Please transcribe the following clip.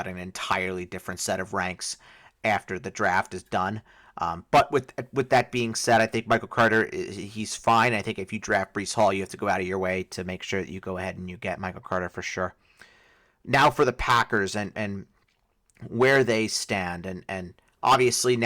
an entirely different set of ranks after the draft is done. Um, but with with that being said, I think Michael Carter he's fine. I think if you draft Breece Hall, you have to go out of your way to make sure that you go ahead and you get Michael Carter for sure. Now for the Packers and and where they stand and and obviously